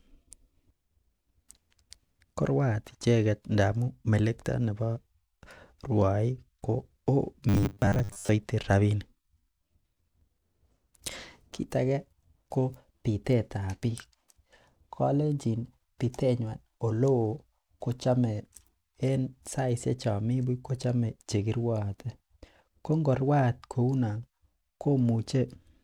ko ruat icheket ndamun melekto nebo ruoik ko mii barak soiti rabinik. Kit age ko pitetab bik kolenjin pitenywa oleo ko chome en saishek chon Mii buch kochome chekiruate ko nkoruat kounon ko muche